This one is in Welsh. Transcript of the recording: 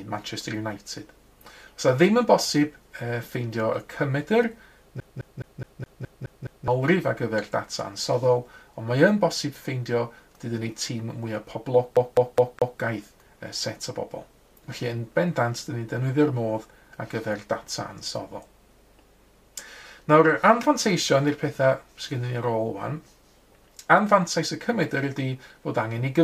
Manchester United. So ddim yn bosib e, ffeindio y cymydr canolrif ar gyfer data ansoddol, ond mae yn bosib ffeindio dydyn ni tîm mwyaf poblogaidd e, set o bobl. Felly yn bendant, dydyn ni defnyddio'r modd ar gyfer data ansoddol. Nawr, anfanteisio i'r pethau sydd gen i ar ôl wan, anfantais y cymedr ydy bod angen i